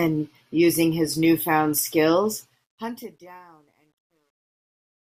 then, using his new-found skills, hunted down and killed Draga.